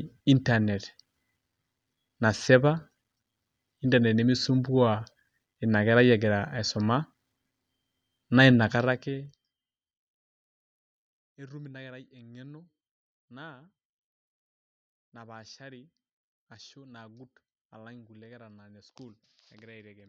internet nasipa intanet nemisumbua ina kerai egira aisuma naa kata ake etum ina kerai eng'eno napaashari ashu nagut alang' nkulie kera naa inesukuul egira aitegemea.